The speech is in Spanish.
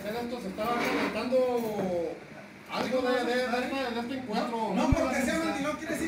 esto se estaba comentando algo de, de, de, este encuentro. No, porque sea un no quiere decir